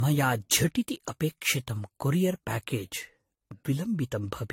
मया झटिति अपेक्षितं कोरियर् प्याकेज् विलम्बितं